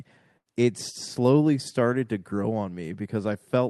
it slowly started to grow on me because I felt